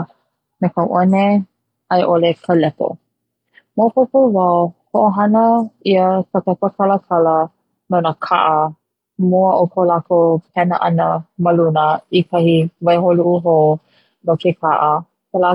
me ka 'one 'ai 'ole ka lepo, maopopo wau ho'ohana 'ia ka pepa kalakala nona ka'a a ma mua o ka lakou pena ana ma luna i kahi waiho'olu'u hou no ke ka'a kela